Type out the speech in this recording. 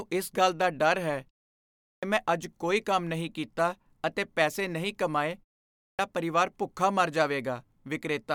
ਇਸ ਗੱਲ ਦਾ ਡਰ ਹੈ ਮੈਂ ਅੱਜ ਕੋਈ ਕੰਮ ਨਹੀਂ ਕੀਤਾ ਅਤੇ ਪੈਸੇ ਨਹੀਂ ਕਮਾਏ, ਪਰਿਵਾਰ ਭੁੱਖਾ ਮਰ ਜਾਵੇਗਾ ਵਿਕਰੇਤਾ